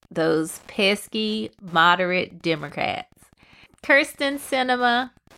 those pesky moderate Democrats. Kyrsten Sinema